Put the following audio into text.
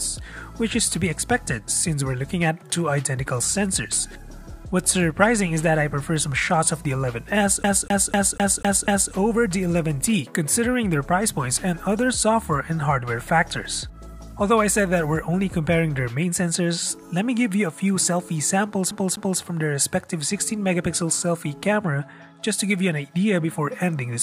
which is to be expected since we're looking at two identical sensors. What's surprising is that I prefer some shots of the 11S over the 11T considering their price points and other software and hardware factors. Although I said that we're only comparing their main sensors, let me give you a few selfie samples from their respective 16 megapixel selfie camera just to give you an idea before ending this